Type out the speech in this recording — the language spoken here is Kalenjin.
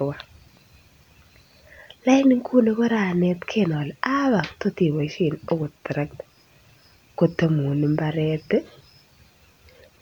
lakini nguni koranetgee ole abak tot iboisien ot terekta kotemun mbaret